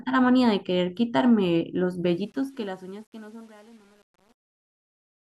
la manía de querer quitarme los vellitos que las uñas que no son reales no me lo permiten.